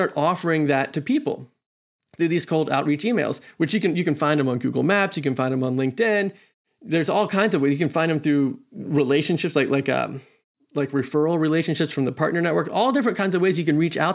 start offering that to people through these cold outreach emails, which you can you can find them on Google Maps, you can find them on LinkedIn. There's all kinds of ways you can find them through relationships like like um, like referral relationships from the partner network, all different kinds of ways you can reach out